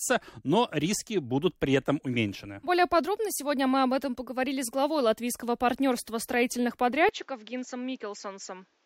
но риски будут при этом уменьшены. Более подробно сегодня мы об этом поговорили с главой латвийского партнерства строительных подрядчиков Гинсом Микелсонсом.